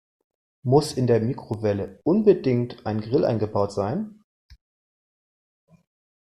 Muss in der Mikrowelle unbedingt ein Grill eingebaut sein?